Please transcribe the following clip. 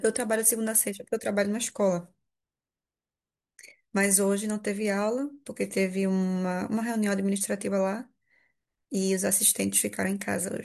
Eu trabalho de segunda a sexta porque eu trabalho na escola. Mas hoje não teve aula porque teve uma, uma reunião administrativa lá e os assistentes ficaram em casa